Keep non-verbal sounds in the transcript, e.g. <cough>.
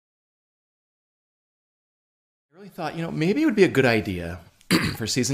based on all of this content. But I really thought, you know, maybe it would be a good idea <clears throat> for season